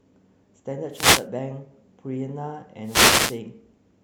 Standard Chartered Bank Purina and Hosen